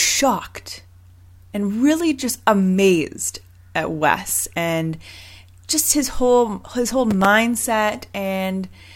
shocked and really just amazed at Wes and just his whole his whole mindset and